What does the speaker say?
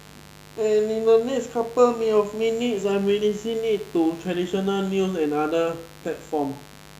and in the next couple me of minutes I'm releasing it to traditional news and other platform